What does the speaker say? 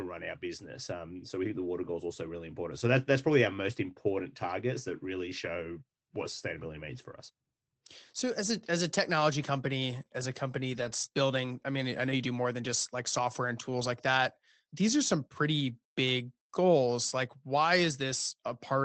run our business. Um, so we think the water goal is also really important. So that, that's probably our most important targets that really show what sustainability means for us. So as a as a technology company, as a company that's building, I mean, I know you do more than just like software and tools like that. These are some pretty big goals like why is this a part